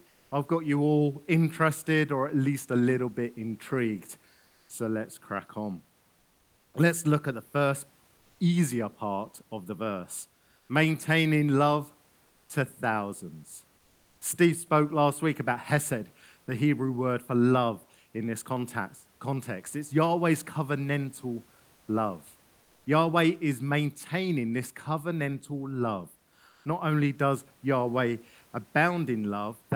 I've got you all interested or at least a little bit intrigued. So let's crack on. Let's look at the first easier part of the verse maintaining love to thousands. Steve spoke last week about Hesed, the Hebrew word for love in this context. It's Yahweh's covenantal love. Yahweh is maintaining this covenantal love. Not only does Yahweh abound in love,